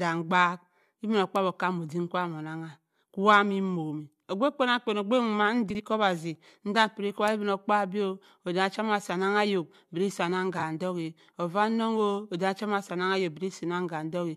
nbaakhe idinokp-aabyi okkam odim kwaam onnang kwa me immom a ogbu kpann-angkpan ogbu ma nndi ekowazi nnda piri ke ekuwazi ibinokp-aabyi-o adan cha ma asi annangahok bipuyiri si annang kam odoka ovannong-o ebug cha m’asi annang ahok bipuyir si annang kam